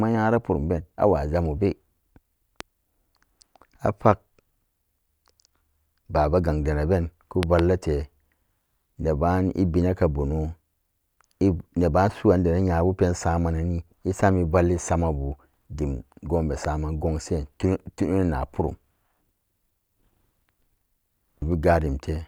nyara purum ben afak baba gan danan ben ko vallate neban ibina ka buno neba su wan deran nyabu samamananni isam ivalli sammabu gunbe sam.